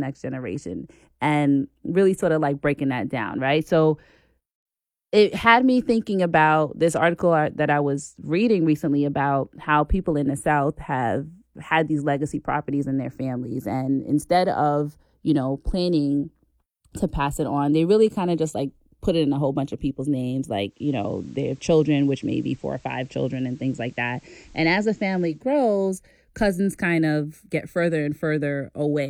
next generation. And really sort of like breaking that down, right? So it had me thinking about this article uh, that I was reading recently about how people in the South have had these legacy properties in their families. And instead of, you know, planning to pass it on, they really kind of just like put it in a whole bunch of people's names, like, you know, their children, which may be four or five children and things like that. And as a family grows, cousins kind of get further and further away,